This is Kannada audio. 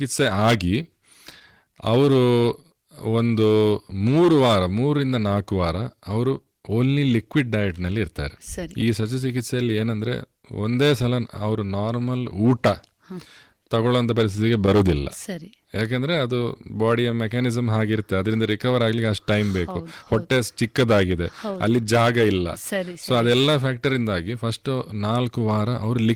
ಆಗಿ ಅವರು ಒಂದು ಮೂರು ವಾರ ಮೂರಿಂದ ನಾಲ್ಕು ವಾರ ಅವರು ಓನ್ಲಿ ಲಿಕ್ವಿಡ್ ನಲ್ಲಿ ಇರ್ತಾರೆ ಈ ಶಸ್ತ್ರಚಿಕಿತ್ಸೆಯಲ್ಲಿ ಏನಂದ್ರೆ ಒಂದೇ ಸಲ ಅವರು ನಾರ್ಮಲ್ ಊಟ ತಗೊಳ್ಳೋಂಥ ಪರಿಸ್ಥಿತಿಗೆ ಬರುವುದಿಲ್ಲ ಸರಿ ಯಾಕೆಂದರೆ ಅದು ಬಾಡಿಯ ಮೆಕ್ಯಾನಿಸಮ್ ಆಗಿರುತ್ತೆ ಅದರಿಂದ ರಿಕವರ್ ಆಗಲಿಕ್ಕೆ ಅಷ್ಟು ಟೈಮ್ ಬೇಕು ಹೊಟ್ಟೆ ಚಿಕ್ಕದಾಗಿದೆ ಅಲ್ಲಿ ಜಾಗ ಇಲ್ಲ ಸೊ ಅದೆಲ್ಲ ಫ್ಯಾಕ್ಟರಿಂದಾಗಿ ಫಸ್ಟ್ ನಾಲ್ಕು ವಾರ ಅವರು